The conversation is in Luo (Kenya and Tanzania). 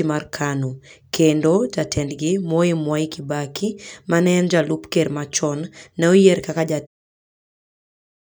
mar KANU, kendo jatendgi, Moi Mwai Kibaki, ma ne en jalup ker machon, ne oyier kaka jatelo gi ombulu mang'eny.